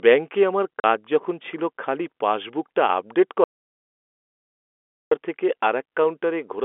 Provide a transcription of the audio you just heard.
ব্যাংকে আমার কাজ যখন ছিল খালি পাসবুকটা আপডেট থেকে আরেকটা কাউন্টারে